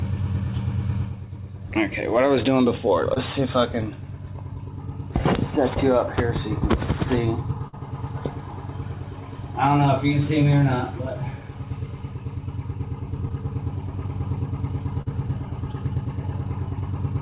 Okay, what I was doing before. Let's see if I can set you up here so you can see. I don't know if you can see me or not, but...